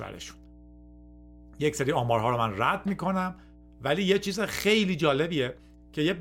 کشورشون یک سری آمارها رو من رد میکنم ولی یه چیز خیلی جالبیه که یه